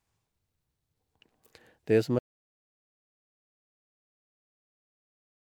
Det som er